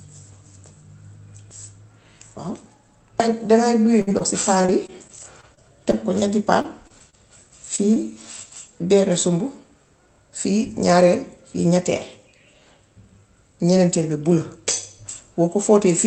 waaw dangaa duy ndox si paan yi, teg ko ñetti paan; fii benna sumb, fii ñaareel, fii ñetteel. nenenteel bi bula. Boo ko fóotee